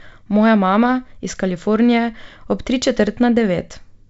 Moja mama, iz Kalifornije, ob tri četrt na devet.